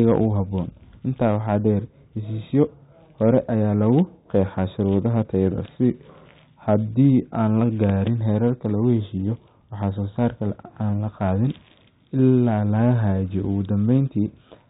sharudaha tayadaasi, ilaa laga hagaajiyo,